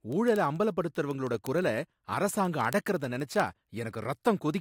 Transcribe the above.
ஊழல அம்பலப்படுத்தறவங்களோட குரல அரசாங்கம் அடக்கறத நனைச்சா எனக்கு இரத்தம்